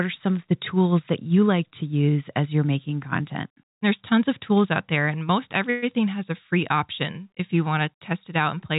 are some of the tools that you like to use as you're making content. There's tons of tools out there, and most everything has a free option if you want to test it out and play